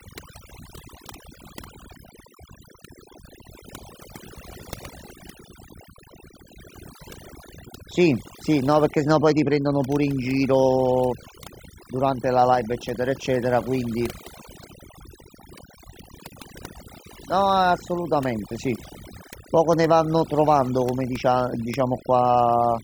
Sì, sì, no, perché sennò poi ti prendono pure in giro durante la live, eccetera, eccetera, quindi no, assolutamente, sì. Poco ne vanno trovando, come dicia- diciamo qua